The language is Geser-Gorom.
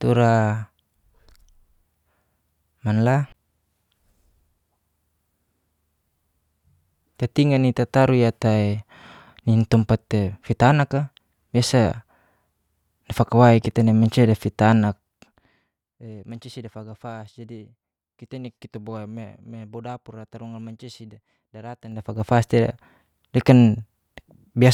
man la, tatingan ni tataruya ta tempat fitana ka, biasa fakawai kita nai mancia mancia sid fagafas jadi kita nai bodapura taronga mancia si daratan na fagafas te ira lekan biasa